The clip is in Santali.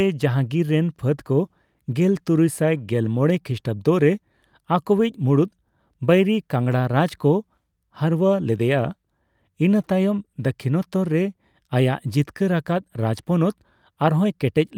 ᱡᱟᱦᱟᱝᱜᱤᱨ ᱨᱮᱱ ᱯᱷᱟᱹᱫᱽ ᱠᱚ ᱜᱮᱞ ᱛᱩᱨᱩᱭᱥᱟᱭ ᱜᱮᱞ ᱢᱚᱲᱮ ᱠᱷᱤᱥᱴᱟᱵᱽᱫᱚ ᱨᱮ ᱟᱠᱚᱣᱤᱡ ᱢᱩᱲᱩᱫ ᱵᱟᱹᱭᱨᱤ ᱠᱟᱝᱲᱟ ᱨᱟᱡᱽ ᱠᱚ ᱦᱟᱹᱨᱣᱟᱹ ᱞᱮᱫᱮᱭᱟ, ᱤᱱᱟᱹᱛᱟᱭᱚᱢ ᱫᱟᱠᱠᱷᱤᱱᱟᱛᱛᱚ ᱨᱮ ᱟᱭᱟᱜ ᱡᱤᱛᱠᱟᱹᱨ ᱟᱠᱟᱫ ᱨᱟᱡᱽ ᱯᱚᱱᱚᱛ ᱟᱨᱦᱚᱭ ᱠᱮᱴᱮᱡ